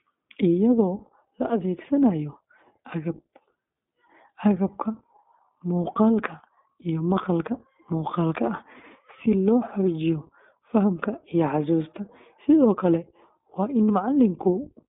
iyadoo la adeegsanaayo agabka muuqaalka iyo maqal-muuqaalka ah si loo xoojiyo fahamka iyo xasuusta; sidoo kale waa in macallinku